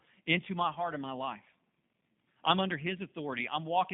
into my heart and my life. I'm under His authority. I'm walking